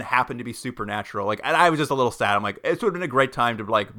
happened to be supernatural. Like, and I was just a little sad. I'm like, it would have been a great time to like